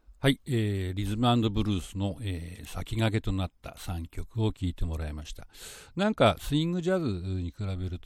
はい、えー、リズムブルースの、えー、先駆けとなった3曲を聴いてもらいました。なんかスイングジャズに比べる